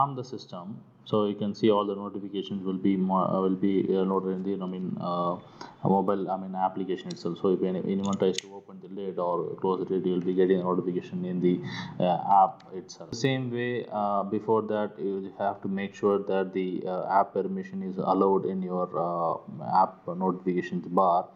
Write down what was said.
arm the system, so you can see all the notifications will be more, uh, will be noted uh, in the I mean mobile I mean application itself so if anyone tries to open the lid or close it, you will be getting a notification in the uh, app itself same way uh, before that you have to make sure that the uh, app permission is allowed in your uh, app notifications bar